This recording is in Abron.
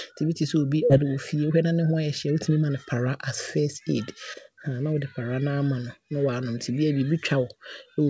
Nti bi te sɛ wo wɔ fie yare wɔ fie na ne ho aayɛ hye a wobɛtumi aama no para as First aid, na wode para no aama no na wanom, nti bia biibi twa wo na wo